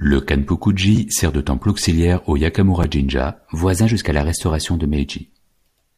Le Kanpuku-ji sert de temple auxiliaire au Yamakura-jinja voisin jusqu'à la restauration de Meiji.